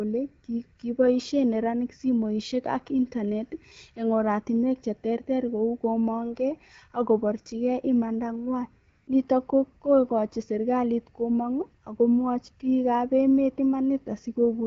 kole kiboishe neranik simoishek ak internet en oratinwek cheterter kou komongee ak koborjigee imandangwan nito kokochin sirkalit komwochi bikab emet imanit asikokuyo